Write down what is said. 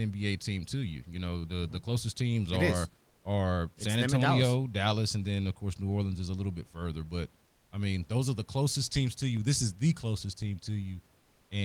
NBA team to you. You know the the mm-hmm. closest teams it are is are it's San Antonio, Dallas, and then of course New Orleans is a little bit further. But I mean, those are the closest teams to you. This is the closest team to you.